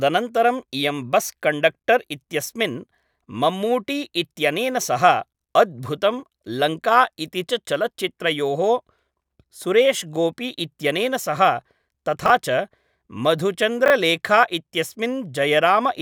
तदनन्तरम् इयं bus conductor इत्यस्मिन् ममूट्टी इत्यनेन सह, अद्भुतम्, लङ्का इति च चलच्चित्रयोः सुरेशगोपी इत्यनेन सह तथा च मधुचन्द्रलेखा इत्यस्मिन् जयराम